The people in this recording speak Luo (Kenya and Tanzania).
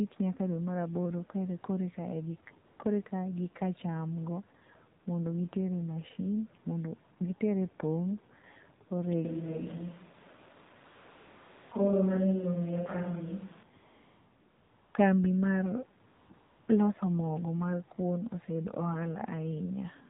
nyaka dwe mar aboro koreka gika chamgo mondo giter e pong' mondo oreg negi. Koro mano egimomiyo aparo ni kambi mar loso mogo mar kuon oseyudo ohala ahinya.